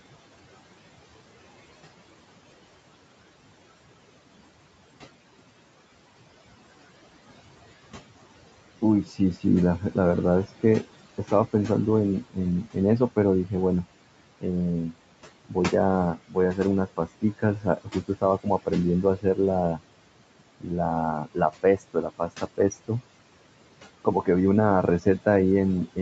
Uy, sí, sí, la, fe- la verdad es que estaba pensando en, en, en eso, pero dije, bueno, eh, voy a, voy a hacer unas pasticas. ah, Justo estaba como aprendiendo a hacer la, la, la pesto, la pasta pesto. Como que vi una receta ahí en,